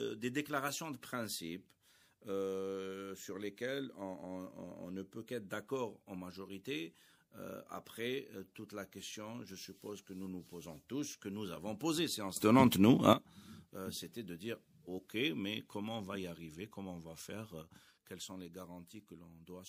des déclarations de principe. sur lesquelles on ne peut qu'être d'accord en majorité, euh, après, euh, toute la question, je suppose que nous nous posons tous, que nous avons posé, séance tenante, nous, hein, euh, c'était de dire, OK, mais comment on va y arriver, comment on va faire, quelles sont les garanties que l'on doit